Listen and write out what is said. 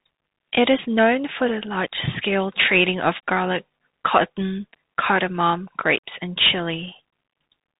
It is known for the large-scale trading of garlic, cotton, cardamom, grapes and chilli.